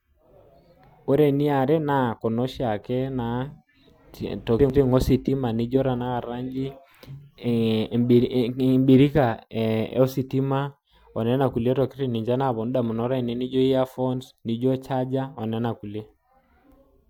ake ositima keponu sii inamunot ainei najo embirika ositima charger earphones